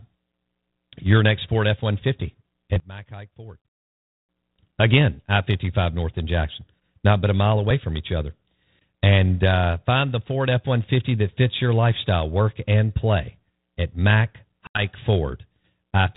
your next Ford F 150 at Mac Haik Ford. Again, I 55 North in Jackson, not but a mile away from each other. And uh, find the Ford F 150 that fits your lifestyle, work, and play at Mac Haik Ford, I